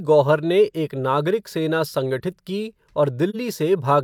गौहर ने एक नागरिक सेना संगठित की और दिल्ली से भाग